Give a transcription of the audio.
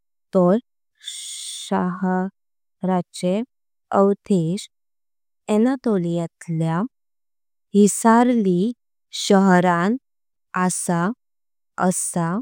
तोय शहाऱाचे अवधेश। अनाटोलिया तळया हिस्सारलिक शहाऱां अ्स असा